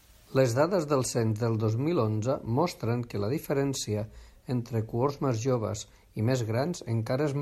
Les dades del cens del dos mil onze mostren que la diferència entre cohorts més joves i més grans encara és